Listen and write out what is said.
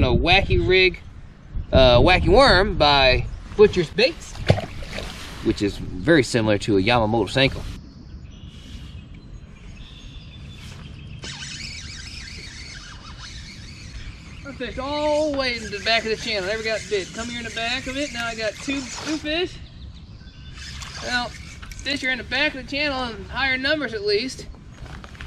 a wacky rig, uh, wacky worm by Butcher's Baits, which is very similar to a Yamamoto Senko. fish all the way into the back of the channel. Never got bit. Come here in the back of it. Now I got two two fish. Well, fish are in the back of the channel in higher numbers at least